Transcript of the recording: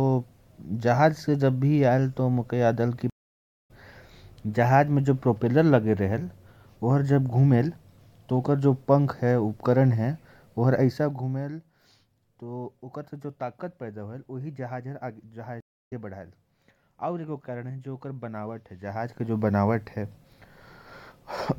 है? उसमें propeller, paddle wheel, और उसका बावरी जिसके कारण वह पानी में चलता है। उसमें जो प्रोपेलर होता है, वही घूमता है, और इसी कारण पानी में